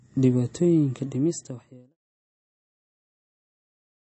Dhibaatooyinka dhimista waxyeelada deegaanka ee xooluhu waa halis.